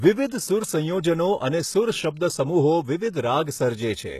વિવિધ સૂર સંયોજનો અને સૂર શબ્દસમૂહો વિવિધ રાગ સર્જે છે.